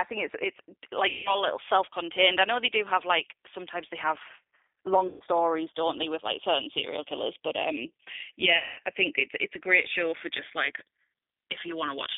I think it's it's like little self-contained. I know they do have like sometimes they have longer stories, don't they, with like certain serial killers, but um, yeah, I think it's it's a great show for just like if you want to watch